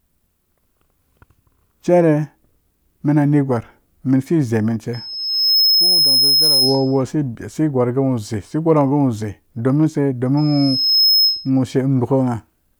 cere umen a negwar men isizeimen che ko ngho uwu zezerawoo, uwoo asi gora ngho agee ngho uzei domin use domin ngho umɔrko ngha,